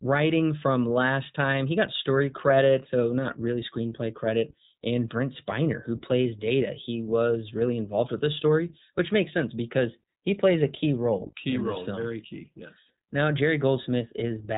writing from last time. He got story credit, so not really screenplay credit. And Brent Spiner, who plays Data, he was really involved with this story, which makes sense because he plays a key role. Key role, very key. Yes. Now Jerry Goldsmith is